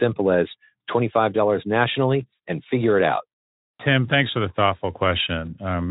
simple as $25 nationally and figure it out? Tim, thanks for the thoughtful question. Uh,